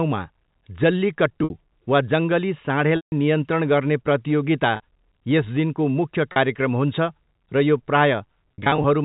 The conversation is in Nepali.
ठाउँमा जल्लीकट्टू वा जङ्गली साँढेलाई नियन्त्रण गर्ने प्रतियोगिता यस दिनको मुख्य कार्यक्रम हुन्छ र यो प्रायः गाउँहरूमा